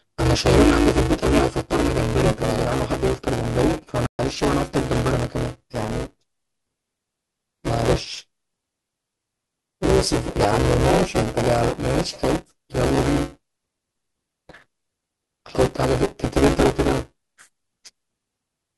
انا شايلوني عندي في البيت قالوا لي هيفطرنا جمبري طب يا جدعان هو حد بيفطر جمبري فانا معلش بقى انا هفطر جمبري انا كمان يعني معلش وسيف يا عم ماشي انت جاي على ماشي حلو يلا بينا حط حاجه في تبتدي انت ولا ابتدي انا